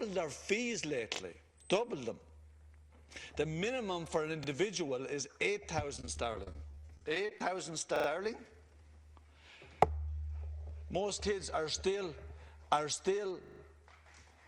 their fees lately, doubled them. The minimum for an individual is 8,000 sterling. 8,000 sterling. Most kids are still, are still